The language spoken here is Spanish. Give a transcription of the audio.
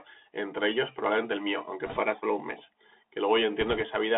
Entre ellos, probablemente el mío, aunque fuera solo un mes. Que luego yo entiendo que esa vida